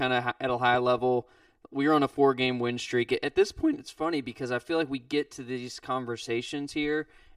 kind of at a high level we are on a four game win streak. At this point, it's funny because I feel like we get to these conversations here